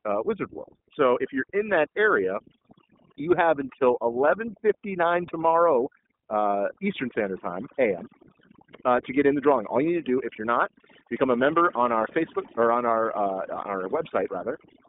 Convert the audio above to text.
Wizard World. So if you're in that area, you have until eleven fifty nine tomorrow Eastern Standard Time, AM uh, to get in the drawing. All you need to do, if you're not, become a member on our Facebook or on our uh, on our website rather,